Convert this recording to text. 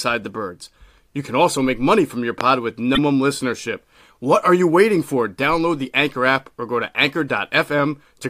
Inside the Birds. You can also make money from your pod with no minimum listenership. What are you waiting for? Download the Anchor app or go to anchor.fm to